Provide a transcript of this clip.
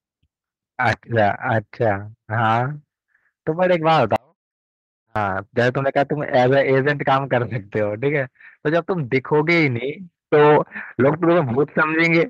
अच्छा अच्छा हाँ तो पर एक बात बताओ हाँ जैसे तुमने कहा तुम एज एजेंट काम कर सकते हो ठीक है तो जब तुम दिखोगे ही नहीं तो लोग तुम्हें भूत समझेंगे